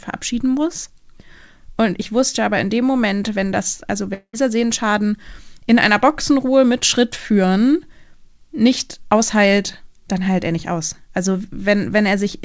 verabschieden muss. Und ich wusste aber in dem Moment, wenn das, also dieser Sehenschaden in einer Boxenruhe mit Schritt führen nicht ausheilt, dann heilt er nicht aus. Also wenn, wenn er sich